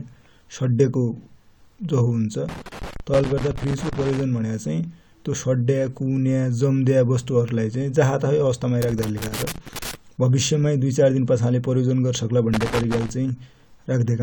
सड्ड्या जसो हुन्छ। तै ले गर्दा फ्रिज को प्रयोजन भनेको चाइ तो सड्ड्या कुन्या जम्द्या बस्तुहरु लाइ चै जसा तसो अवस्था माइ राख्दाकिलेखा र भबिस्य माइ दुइ चार दिन पछा ले प्रयोग गर्सक्ला भन्डे तरिका ले चै राख्दे